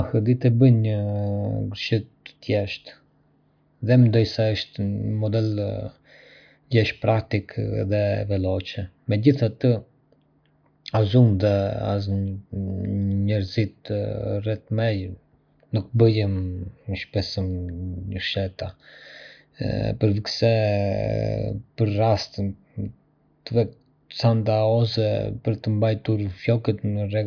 Hëh, di të bëj një gërshet të thjeshtë dhe mendoj se është një model llesh praktik dhe veloce. Megjithatë, as unë dhe as njerëzit rreth meje nuk bëjmë shpesh gërsheta, përveçse për raste të veçanta ose për të mbajtur flokët në